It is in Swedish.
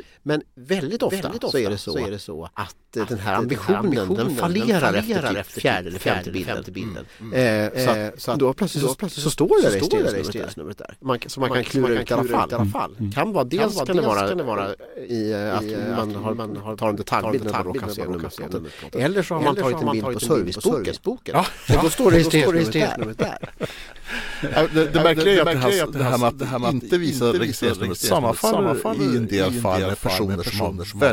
Men väldigt ofta så är det så att eh, den här ambitionen den fallerar efter typ fjärde eller femte bilden. Mm. Eh, så att då plötsligt så, så står det där registreringsnumret där. Man, så man kan klura ut i alla fall. Mm. Kan vara, dels kan det vara eh, i eh, att man har, tar en detaljbild när man råkar se nummerplåten. Eller så har man tagit en bild på serviceboken. Ja. Och då står registreringsnumret där. Äh, det, det, märkliga är att det här, det här med att inte visa registreringsnumret sammanfaller i en del fall med personer som